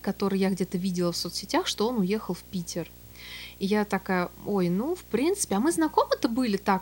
который я где-то видела в соцсетях, что он уехал в Питер. И я такая, ой, ну, в принципе, а мы знакомы-то были так